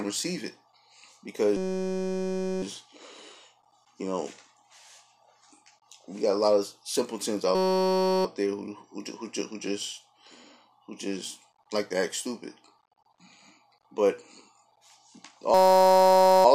receive it, because you know we got a lot of simpletons out there who who who, who just who just like to act stupid, but all